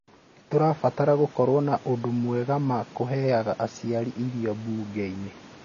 Nĩ tũrabatara gũkorwo na ũndũ mwega ma kũheaga aciari irio mbunge-inĩ